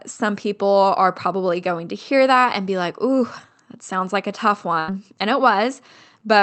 some people are probably going to hear that and be like, ooh, that sounds like a tough one. And it was, but